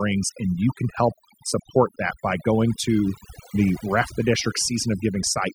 brings, and you can help support that by going to the Ref the District Season of Giving site.